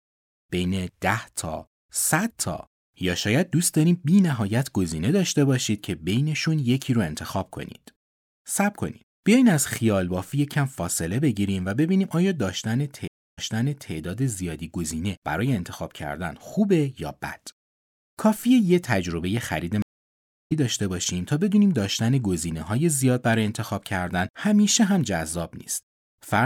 بین ده تا، صد تا یا شاید دوست داریم بی نهایت گزینه داشته باشید که بینشون یکی رو انتخاب کنید. سب کنید. بیاین از خیال بافی کم فاصله بگیریم و ببینیم آیا داشتن تعداد زیادی گزینه برای انتخاب کردن خوبه یا بد. کافی یه تجربه خرید داشته باشیم تا بدونیم داشتن گزینه های زیاد برای انتخاب کردن همیشه هم جذاب نیست. فرض